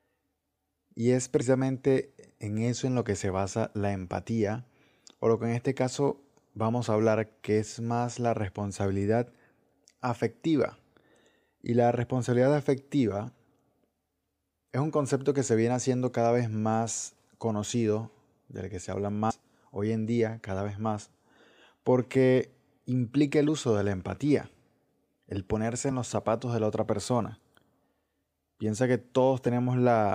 Y es precisamente en eso en lo que se basa la empatía, o lo que en este caso vamos a hablar, que es más la responsabilidad afectiva. Y la responsabilidad afectiva es un concepto que se viene haciendo cada vez más conocido, del que se habla más hoy en día, cada vez más, porque implica el uso de la empatía, el ponerse en los zapatos de la otra persona. Piensa que todos tenemos la